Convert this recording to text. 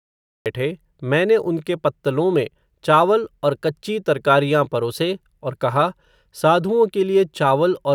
बैठे, मैंने उनके पत्तलों में, चावल और कच्ची तरकारियाँ परोसे, और कहा, साधुओं के लिए चावल और